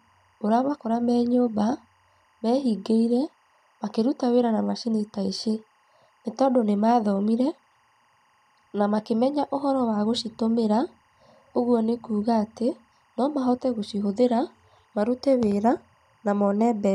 ũramakora me nyũmba mehingĩĩre makĩruta wĩra na macini ta ici nĩ, tondũ nĩ mathomĩre na makĩmenya ũhoro wa gũcitũmĩra ũguo nĩ kũga atĩ no mahote gũcihũthĩra marute wĩra na mone